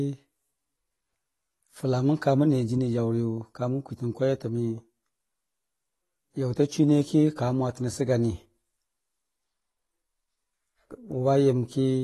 fʊla mən ka mən ne jənɨ jaʊriyʊ ka mən kwiitən kwai a təmi yaəta chuneki ka mwatəne sək a nii wʊba yəmki